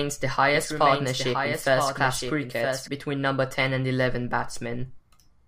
It remains the highest partnership in first-class cricket between number ten and eleven batsmen.